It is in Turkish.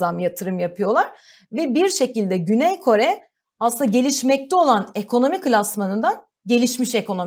yatırım yapıyorlar ve bir şekilde Güney Kore aslında gelişmekte olan ekonomi klasmanından gelişmiş ekonomilere.